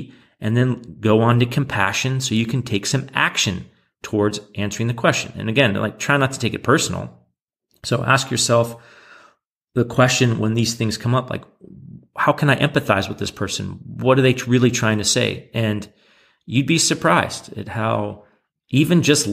and then go on to compassion so you can take some action towards answering the question. And again, like try not to take it personal. So ask yourself the question when these things come up like how can I empathize with this person? What are they really trying to say? And you'd be surprised at how even just